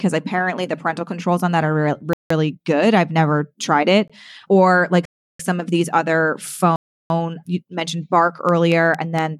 because apparently the parental controls on that are re- really good. I've never tried it, or like some of these other phone. You mentioned Bark earlier, and then there's another one